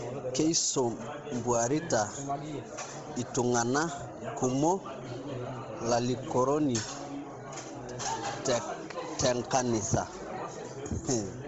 Keisombuarita ltungana kumo lalikoroni tenkanisa